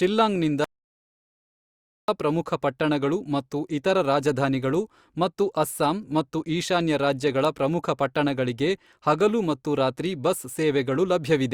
ಶಿಲ್ಲಾಂಗ್ನಿಂದ ಪ್ರಮುಖ ಪಟ್ಟಣಗಳು ಮತ್ತು ಇತರ ರಾಜಧಾನಿಗಳು ಮತ್ತು ಅಸ್ಸಾಂ ಮತ್ತು ಈಶಾನ್ಯ ರಾಜ್ಯಗಳ ಪ್ರಮುಖ ಪಟ್ಟಣಗಳಿಗೆ ಹಗಲು ಮತ್ತು ರಾತ್ರಿ ಬಸ್ ಸೇವೆಗಳು ಲಭ್ಯವಿದೆ.